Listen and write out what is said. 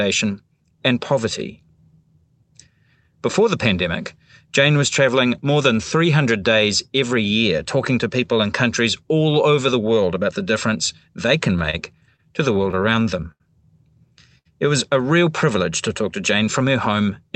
degradation, and poverty. Before the pandemic, Jane was travelling more than 300 days every year, talking to people in countries all over the world about the difference they can make to the world around them. It was a real privilege to talk to Jane from her home